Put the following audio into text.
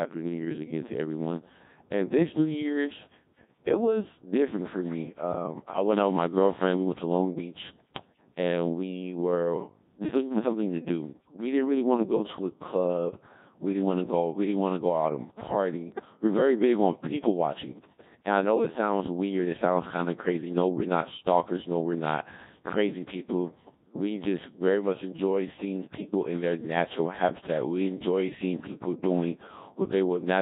happy New Year's again to everyone. And this New Year's, it was different for me. Um, I went out with my girlfriend. We went to Long Beach, and we were just looking for something to do. We didn't really want to go to a club. We didn't want to go. We didn't want to go out and party. We're very big on people watching, and I know it sounds weird. It sounds kind of crazy. No, we're not stalkers. No, we're not crazy people. We just very much enjoy seeing people in their natural habitat. We enjoy seeing people doing what they would